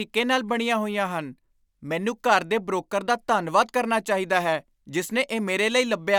ਤਰੀਕੇ ਨਾਲ ਬਣੀਆਂ ਹੋਈਆਂ ਹੈ! ਮੈਨੂੰ ਘਰ ਦੇ ਬਰੋਕਰ ਦਾ ਧੰਨਵਾਦ ਕਰਨਾ ਚਾਹੀਦਾ ਹੈ ਜਿਸ ਨੇ ਇਹ ਮੇਰੇ ਲਈ ਲੱਭਿਆ।